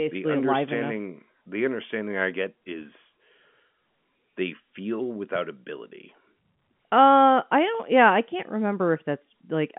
basically the understanding. The understanding I get is they feel without ability. Uh, I don't. Yeah, I can't remember if that's like